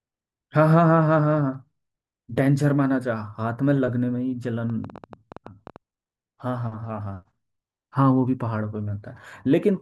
हाँ हाँ हाँ हाँ हाँ हाँ डेंजर माना जा हाथ में लगने में ही जलन हाँ हाँ हाँ हाँ हाँ वो भी पहाड़ों पे मिलता है लेकिन